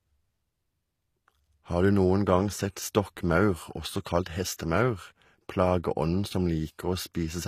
Har du noen gang sett stokkmaur, også kalt hestemaur, plageånden som liker å spise